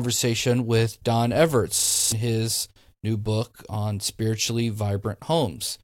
conversation with Don Everts his new book on spiritually vibrant homes.